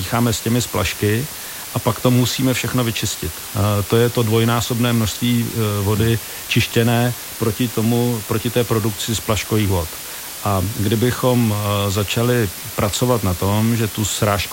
smícháme s těmi splašky a pak to musíme všechno vyčistit. Eh, to je to dvojnásobné množství vody čištěné proti, tomu, proti té produkci splaškových vod. A kdybychom začali pracovat na tom, že tu srážkou